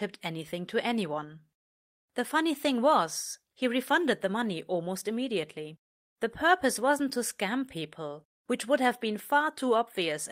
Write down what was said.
shipped anything to anyone. The funny thing was, he refunded the money almost immediately. The purpose wasn't to scam people, which would have been far too obvious